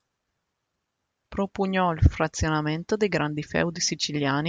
Propugnò il frazionamento dei grandi feudi siciliani